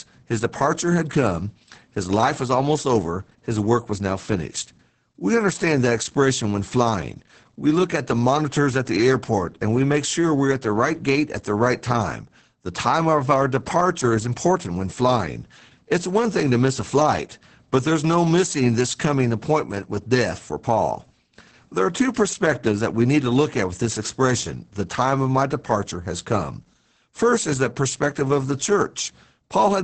His departure had come. His life was almost over. His work was now finished. We understand that expression when flying. We look at the monitors at the airport and we make sure we're at the right gate at the right time. The time of our departure is important when flying. It's one thing to miss a flight, but there's no missing this coming appointment with death for Paul. There are two perspectives that we need to look at with this expression, the time of my departure has come. First is the perspective of the church. Paul had